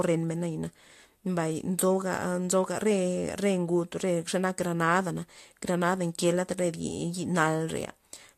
renmen nayana, mbay nzoga nzoga re- re ngud re xanak granada, granada nke lad yi' nalre